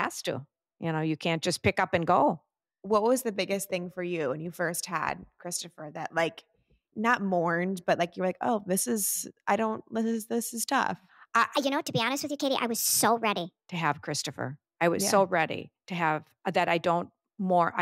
has to. You know, you can't just pick up and go. What was the biggest thing for you when you first had Christopher that like not mourned, but like you were like, oh, this is I don't this is this is tough. I, you know, to be honest with you, Katie, I was so ready to have Christopher. I was yeah. so ready to have uh, that I don't more, I